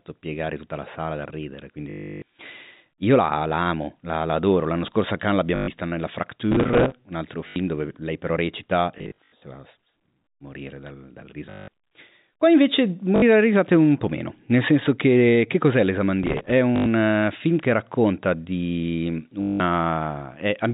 fatto piegare tutta la sala dal ridere, quindi Io la, la amo, la, la, adoro. L'anno scorso a Cannes l'abbiamo vista nella Fracture, un altro film dove lei però recita e faceva morire dal, dal risate. Qua invece morire dalle risate un po' meno, nel senso che che cos'è l'Esamandier? È un eh, film che racconta di una... è